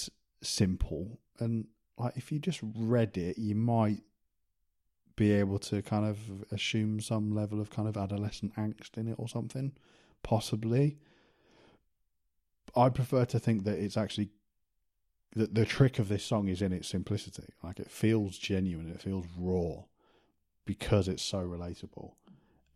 simple and like if you just read it you might be able to kind of assume some level of kind of adolescent angst in it or something possibly i prefer to think that it's actually that the trick of this song is in its simplicity like it feels genuine it feels raw because it's so relatable